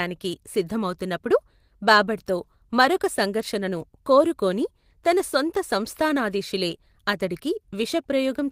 చేయడానికి సిద్ధమవుతున్నప్పుడు, బాబర్తో మరొక సంఘర్షణను కోరుకోని తన సొంత సంస్థానాధీశులే అతడికి విషప్రయోగం